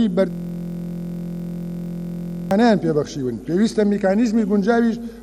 بەردەوامی متمانیان پێبەخشیون پێویستە میکانیزمی گونجاویش